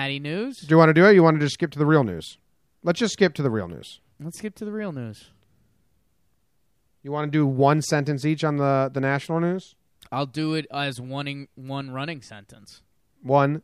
natty news. Do you want to do it? You want to just skip to the real news? Let's just skip to the real news. Let's skip to the real news. You want to do one sentence each on the the national news? I'll do it as one in, one running sentence. One,